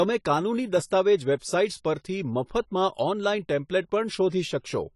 તમે કાનૂની દસ્તાવેજ વેબસાઇટ્સ પરથી મફતમાં ઑનલાઇન ટેમ્પ્લેટ પણ શોધી શકશો.